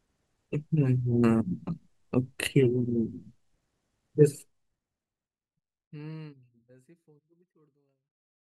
हम्म okay बस हम्म वैसे phone को भी छोड़ दूंगा